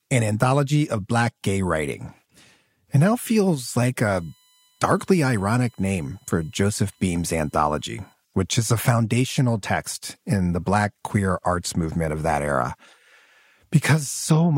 an anthology of Black gay writing. It now feels like a darkly ironic name for Joseph Beam's anthology, which is a foundational text in the Black queer arts movement of that era. Because so